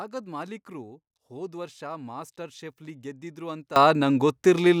ಜಾಗದ್ ಮಾಲೀಕ್ರು ಹೋದ್ವರ್ಷ ಮಾಸ್ಟರ್ ಷೆಫ್ಲಿ ಗೆದ್ದಿದ್ರು ಅಂತ ನಂಗೊತ್ತಿರ್ಲಿಲ್ಲ!